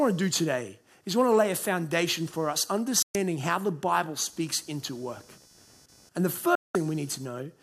want to do today is I want to lay a foundation for us understanding how the Bible speaks into work. And the first thing we need to know